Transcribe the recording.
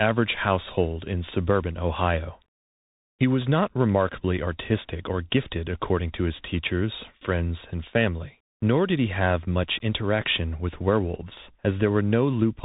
average household in suburban Ohio. He was not remarkably artistic or gifted according to his teachers, friends, and family, nor did he have much interaction with werewolves, as there were no lupine